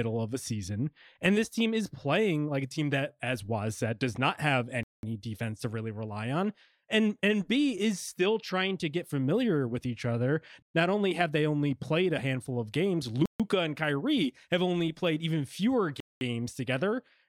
middle of a season. And this team is playing like a team that, as was said, does not have any defense to really rely on. And and B is still trying to get familiar with each other. Not only have they only played a handful of games, Luka and Kyrie have only played even fewer games together.